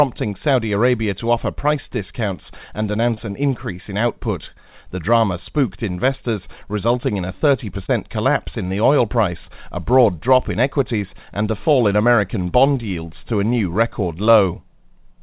prompting Saudi Arabia to offer price discounts and announce an increase in output. The drama spooked investors, resulting in a 30% collapse in the oil price, a broad drop in equities, and a fall in American bond yields to a new record low low.